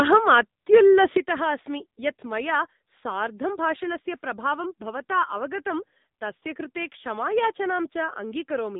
अहम् अत्युल्लसितः अस्मि यत् मया सार्धं भाषणस्य प्रभावं भवता अवगतं, तस्य कृते क्षमायाचनां च अङ्गीकरोमि।